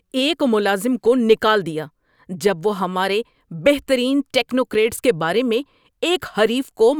ایک ملازم کو نکال دیا جب وہ ہمارے بہترین ٹیکنوکریٹس کے بارے میں ایک حریف کو